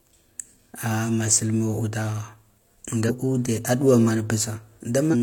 udaha masalma uda ngaba ude aduwa man buza daman